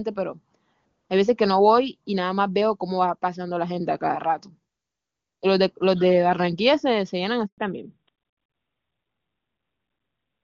pero hay veces que no voy y nada más veo cómo va pasando la gente a cada rato. Y Los de, los de Barranquilla se, se llenan así también.